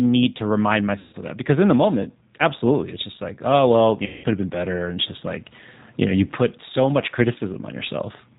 need to remind myself of that because in the moment, absolutely, it's just like, oh well, you could have been better, and it's just like, you know, you put so much criticism on yourself